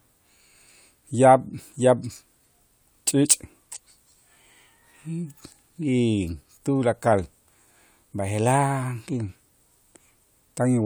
yaab' yaab' ch'iich' y tulakal, b'aje'laj tan